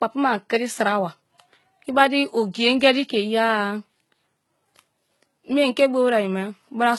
' ma kiri s'ra wa i bari ogie ngeri ke ye-a, mie inke bo wrer beye me b'ra